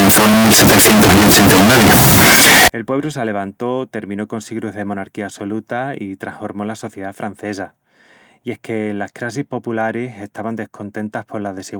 enmençó en mil setecientus i ochenta-i-nuevi. El puebru s'alevantó, terminó con sigrus de monarquía assoluta i trashormó la sociedá francesa. I es que las crassis popularis estavan descontentas polas